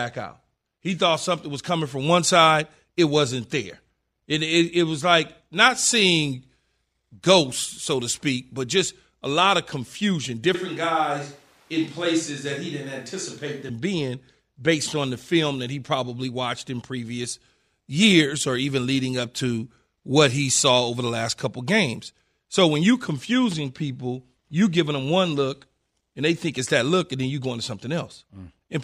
back out. He thought something was coming from one side, it wasn't there. It, it, it was like not seeing ghosts, so to speak, but just a lot of confusion, different guys in places that he didn't anticipate them being based on the film that he probably watched in previous – years or even leading up to what he saw over the last couple games. So when you confusing people, you giving them one look and they think it's that look and then you go into something else. Mm. And